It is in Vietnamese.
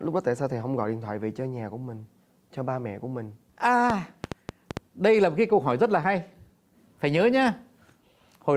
lúc đó tại sao thầy không gọi điện thoại về cho nhà của mình cho ba mẹ của mình à đây là một cái câu hỏi rất là hay phải nhớ nhá hồi